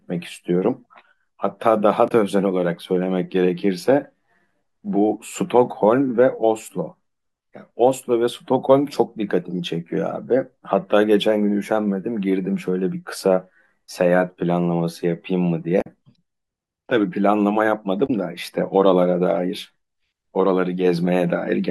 gitmek istiyorum. Hatta daha da özel olarak söylemek gerekirse bu Stockholm ve Oslo. Yani Oslo ve Stockholm çok dikkatimi çekiyor abi. Hatta geçen gün üşenmedim girdim şöyle bir kısa seyahat planlaması yapayım mı diye. Tabii planlama yapmadım da işte oralara dair, oraları gezmeye dair